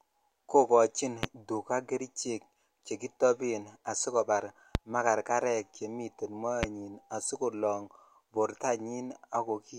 kokochin tukaa kerichek chekitoben asikobar makarkarek chemiten moenyin asikolong bortanyin ak